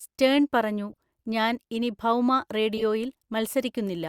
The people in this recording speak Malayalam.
സ്റ്റേൺ പറഞ്ഞു, ഞാൻ ഇനി ഭൗമ റേഡിയോയിൽ മത്സരിക്കുന്നില്ല.